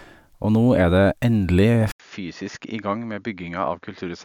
Og nå er det endelig fysisk i gang med bygginga av kulturhuset.